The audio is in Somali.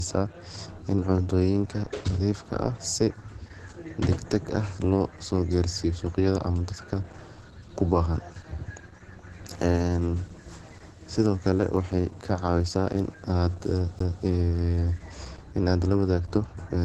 cunta nadhif ah si lo sogarsiyo suqyada iyo dadka bahan, sithokale waxe cawisa in aa lawadhagto